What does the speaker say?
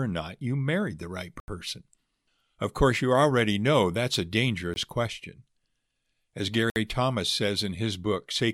or not you married the right person. Of course, you already know that's a dangerous question. As Gary Thomas says in his book, Sacred